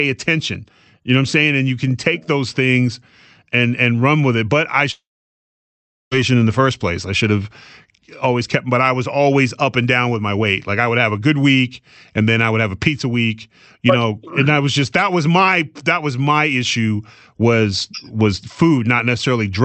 attention. You know what I'm saying? And you can take those things and and run with it. But I situation in the first place. I should have always kept, but I was always up and down with my weight. Like I would have a good week, and then I would have a pizza week, you know. And I was just that was my that was my issue was was food, not necessarily